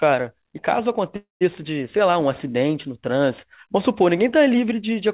cara. E caso aconteça de, sei lá, um acidente no trânsito, vamos supor, ninguém está livre de, de